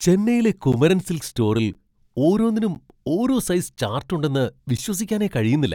ചെന്നൈയിലെ കുമരൻ സിൽക്സ് സ്റ്റോറിൽ ഓരോന്നിനും ഓരോ സൈസ് ചാർട്ട് ഉണ്ടെന്ന് വിശ്വസിക്കാനേ കഴിയുന്നില്ല.